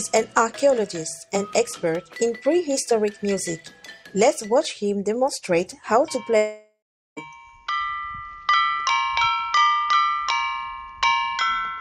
is an archaeologist and expert in prehistoric music. Let's watch him demonstrate how to play